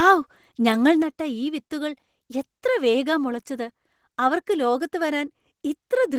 , ഞങ്ങൾ നട്ട ഈ വിത്തുകൾ എത്ര വേഗാ മുളച്ചത്. അവർക്ക് ലോകത്ത് വരാന്‍ ഇത്ര